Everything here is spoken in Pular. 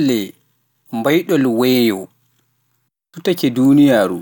matsalaaji mawnuɗe suuti duniyaaru